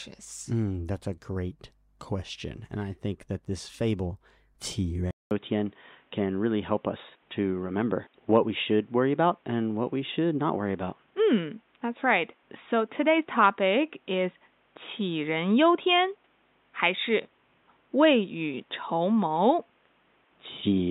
anxious? Mm, that's a great question. And I think that this fable, Qi Ren Tian, can really help us to remember what we should worry about and what we should not worry about. Mm, that's right. So today's topic is 杞人忧天还是未雨绸缪？杞